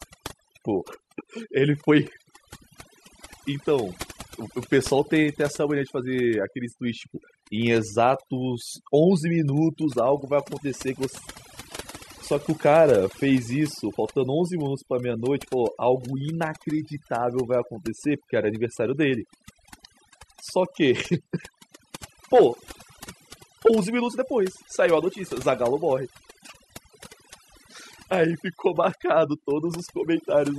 Tipo, ele foi Então, o, o pessoal tem, tem essa mania de fazer aqueles tweets, tipo, em exatos 11 minutos algo vai acontecer. que você- Só que o cara fez isso, faltando 11 minutos pra meia-noite, falou, algo inacreditável vai acontecer, porque era aniversário dele. Só que, pô, 11 minutos depois, saiu a notícia, Zagallo morre. Aí ficou marcado todos os comentários